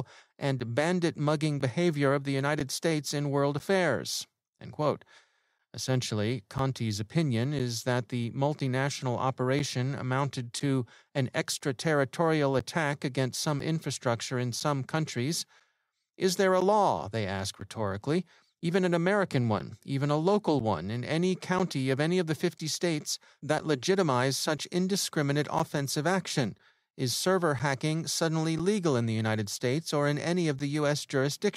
and bandit mugging behavior of the United States in world affairs. End quote. Essentially, Conti's opinion is that the multinational operation amounted to an extraterritorial attack against some infrastructure in some countries. Is there a law, they ask rhetorically, even an American one, even a local one, in any county of any of the 50 states that legitimize such indiscriminate offensive action? Is server hacking suddenly legal in the United States or in any of the U.S. jurisdictions?